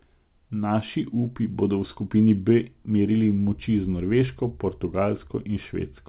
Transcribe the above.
Naši upi bodo v skupini B merili moči z Norveško, Portugalsko in Švedsko.